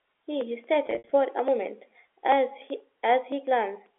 He hesitated for a moment as he glanced